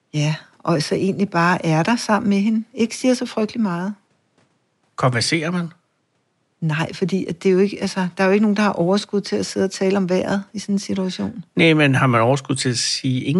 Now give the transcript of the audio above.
Ja, og så egentlig bare er der sammen med hende. Ikke siger så frygtelig meget. Konverserer man? Nej, fordi at det er jo ikke, altså, der er jo ikke nogen, der har overskud til at sidde og tale om vejret i sådan en situation. Nej, men har man overskud til at sige